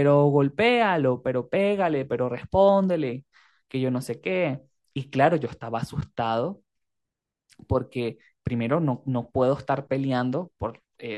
pero golpéalo, pero pégale, pero respóndele, que yo no sé qué. Y claro, yo estaba asustado porque primero no, no puedo estar peleando por, eh,